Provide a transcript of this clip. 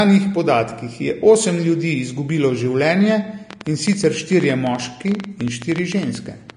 podatkih je osem ljudi izgubilo življenje, in sicer štirje moški in štiri ženske.